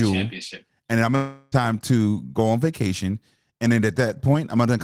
June. Championship. And I'm going time to go on vacation. And then at that point, I'm going to